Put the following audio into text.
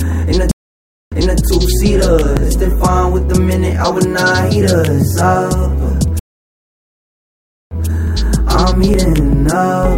in a two-seater. It's fine with the minute I would not heat us up. I'm heating up.